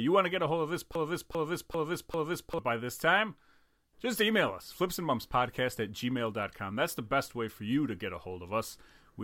You want to get a hold of this it by this time. Just email us, flipsandbumpspodcast at gmail.com. That's the best way for you to get a hold of us. We